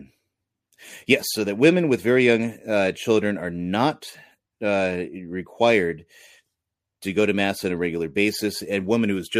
yes, so that women with very young uh, children are not uh, required to go to mass on a regular basis. And woman who has